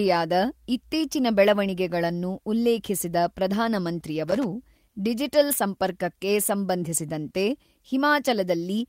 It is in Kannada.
ಇಂಡಿಯಾದ ಇತ್ತೀಚಿನ ಬೆಳವಣಿಗೆಗಳನ್ನು ಉಲ್ಲೇಖಿಸಿದ ಪ್ರಧಾನಮಂತ್ರಿಯವರು, ಡಿಜಿಟಲ್ ಸಂಪರ್ಕಕ್ಕೆ ಸಂಬಂಧಿಸಿದಂತೆ ಹಿಮಾಚಲದಲ್ಲಿ